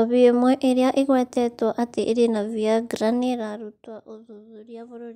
ĩmwe ĩrĩa ĩgwetetwo atĩ ĩrĩ na"Viagra" nĩ ĩrarutwo ũthuthuria bũrũri-inĩ